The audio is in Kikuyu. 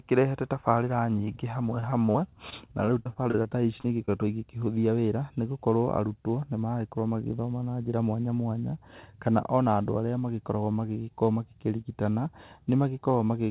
nĩĩkĩrehete tabarira nyĩngi hamwe hamwe, na rĩu tabarira ta ĩcĩ nĩ ĩkoretwo ĩkihũthia wĩra nĩ gũkorwo arutwo nĩmagikorwo magĩthoma na njĩra mwanya mwanya kana ona andũ arĩa makoragwo makĩrĩgitana nĩmakogwo